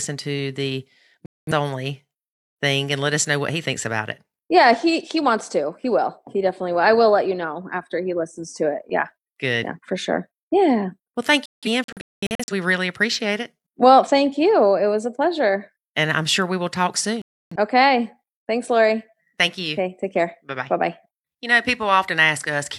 listen to the only thing and let us know what he thinks about it. Yeah, he he wants to. He will. He definitely will. I will let you know after he listens to it. Yeah. Good. Yeah, for sure. Yeah. Well, thank you again for being a guest. We really appreciate it. Well, thank you. It was a pleasure. And I'm sure we will talk soon. Okay. Thanks, Lori. Thank you. Okay. Take care. Bye bye. Bye bye. You know, people often ask us, can